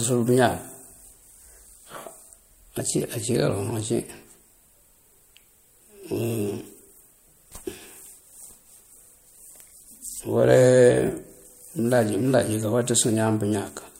pëëñaak ací, ací káloŋ ací uhora mëëndáaj mëëndáaj káwáantës iñaan pëëñaak,